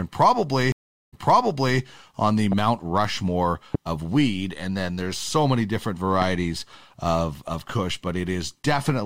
and probably on the Mount Rushmore of weed. And then there's so many different varieties of, of Kush, but it is definitely